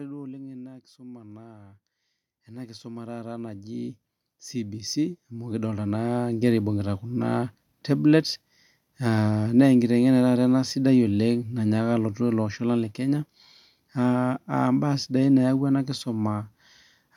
duo oleng ena nkisuma naa ena naaji CBC amu kidolita naa Nkera ebung'ita Kuna tablets naa enkiteng'ena taata ena sidai oleng nanyaaka alotu ele Osho lang le Kenya aa mbaa sidai eyaua ena kisuma amu